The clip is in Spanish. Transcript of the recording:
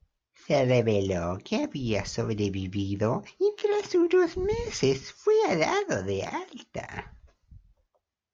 Se reveló que había sobrevivido y tras unos meses fue dado de alta.